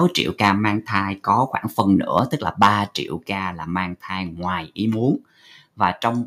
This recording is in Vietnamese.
triệu ca mang thai có khoảng phần nửa tức là 3 triệu ca là mang thai ngoài ý muốn và trong